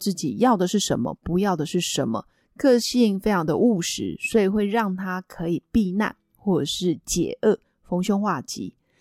自己要的是什么，不要的是什么，个性非常的务实，所以会让他可以避难或者是解厄，逢凶化吉。